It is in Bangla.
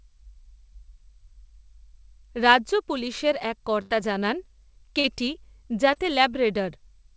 রাজ্য পুলিশের এক কর্তা জানান, কেটি, জাতে ল্যাব্রেডর